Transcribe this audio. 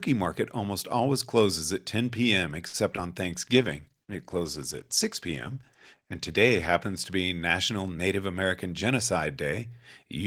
market almost always closes at 10 p.m., except on Thanksgiving, it closes at 6 p.m., and today happens to be National Native American Genocide Day, you'd